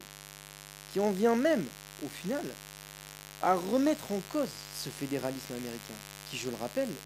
qui en vient même, au final, à remettre en cause ce fédéralisme américain, qui, je le rappelle,